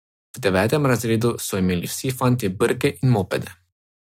V devetem razredu so imeli vsi fantje brke in mopede.